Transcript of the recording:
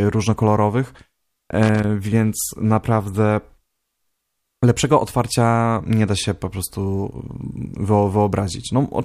różnokolorowych, e, więc naprawdę lepszego otwarcia nie da się po prostu mm, wyobrazić. No